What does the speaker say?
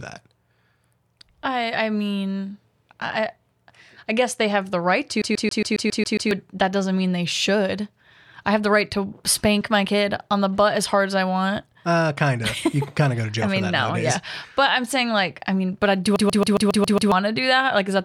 that? I I mean, I I guess they have the right to, but that doesn't mean they should. I have the right to spank my kid on the butt as hard as I want. Uh, kind of. You can kind of go to jail. I mean, no, nowadays. yeah. But I'm saying, like, I mean, but I, do want to do that? Like, is that